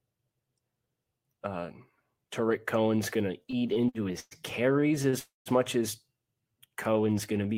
uh, Tarik Cohen's going to eat into his carries as much as Cohen's going to be